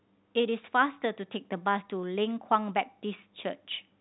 it is faster to take the bus to Leng Kwang Baptist Church